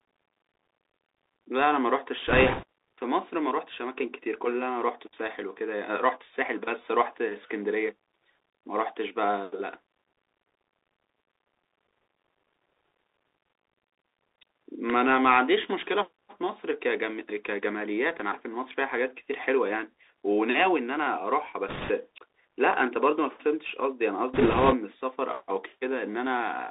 لا انا ما روحتش اي ح- في مصر ما روحتش اماكن كتير كل اللي انا روحته الساحل وكده رحت الساحل بس رحت اسكندرية ما روحتش بقى لا ما انا ما عنديش مشكلة في مصر كجم... كجماليات انا عارف ان مصر فيها حاجات كتير حلوة يعني وناوي ان انا اروحها بس لا انت برضو ما فهمتش قصدي انا قصدي اللي هو من السفر او كده ان انا